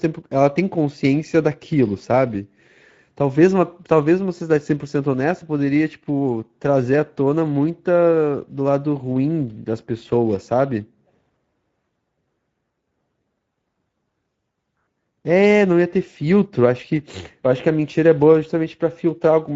tempo, ela tem consciência daquilo, sabe? Talvez uma, talvez uma sociedade 100% honesta poderia, tipo, trazer à tona muita do lado ruim das pessoas, sabe? É, não ia ter filtro. Acho que, eu acho que a mentira é boa justamente pra filtrar algumas